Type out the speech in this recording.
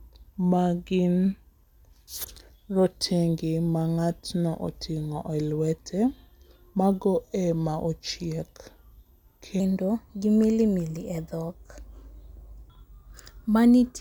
magin rotenge mang'atno oting'e e lwete mago ema ochiek, kendo gimili mili e dhok. Manitiere